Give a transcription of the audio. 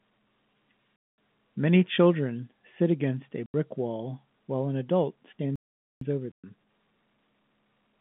Many children sit against a brick wall while an adult stands over them.